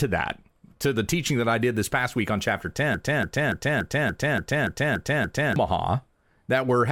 to that, to the teaching that I did this past week on chapter 10, Omaha, that were